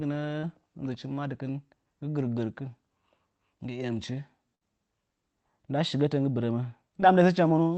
huɗgɨnə nzɨchi madɨkɨn nggɨ gɨr gɨr kɨn. Ndɨɗa mɨ ndə tsu nggɨ emchi. Ndɨɗa mɨndə hɨcha monuu